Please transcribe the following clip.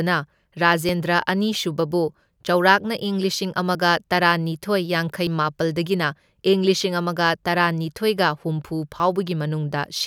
ꯔꯖꯦꯟꯗ꯭ꯔ ꯑꯅꯤꯁꯨꯕꯕꯨ ꯆꯥꯎꯔꯥꯛꯅ ꯏꯪ ꯂꯤꯁꯤꯡ ꯑꯃꯒ ꯇꯔꯥꯅꯤꯊꯣꯢ ꯌꯥꯡꯈꯩꯅꯤꯄꯥꯜꯗꯒꯤꯅ ꯢꯪ ꯂꯤꯁꯤꯡ ꯑꯃꯒ ꯇꯔꯥꯅꯤꯊꯣꯢꯒ ꯍꯨꯝꯐꯨ ꯐꯥꯎꯕꯒꯤ ꯃꯅꯨꯡꯗ ꯁꯤ.